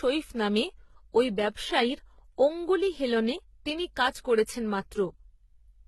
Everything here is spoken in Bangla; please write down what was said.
সঈদ নামে, ওই ব্যবসায়ীর অঙ্গুলি হেলনে, তিনি কাজ করেছেন মাত্র